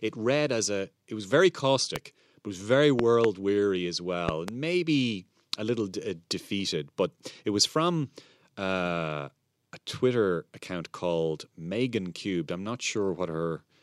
it read as a it was very caustic was very world weary as well, and maybe a little de- uh, defeated. But it was from uh, a Twitter account called Megan Cubed. I'm not sure what her